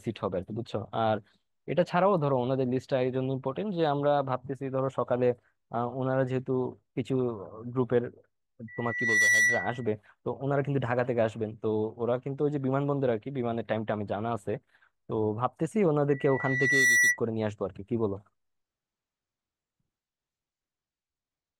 seat হবে আর কি বুঝছো আর এটা ছাড়াও ধরো ওনাদের লিস্টটা এই জন্য ইম্পর্টেন্ট যে আমরা ভাবতেছি ধরো সকালে আহ, ওনারা যেহেতু কিছু গ্রুপের তোমার কি বলবো হেডরা আসবে তো ওনারা কিন্তু ঢাকা থেকে আসবেন তো ওরা কিন্তু ওই যে বিমানবন্দর আর কি বিমানের টাইমটা আমি জানা আছে তো ভাবতেছি ওনাদেরকে ওখান থেকে রিসিভ করে নিয়ে আসবো আর কি কি বলো